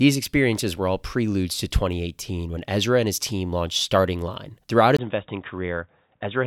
These experiences were all preludes to 2018 when Ezra and his team launched Starting Line. Throughout his investing career, Ezra